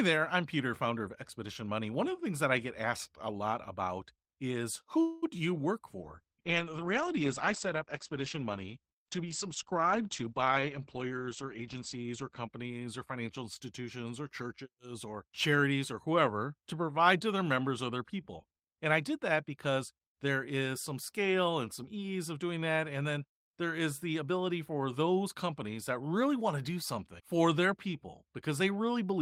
there, I'm Peter, founder of Expedition Money. One of the things that I get asked a lot about is who do you work for? And the reality is, I set up Expedition Money to be subscribed to by employers or agencies or companies or financial institutions or churches or charities or whoever to provide to their members or their people. And I did that because there is some scale and some ease of doing that. And then there is the ability for those companies that really want to do something for their people because they really believe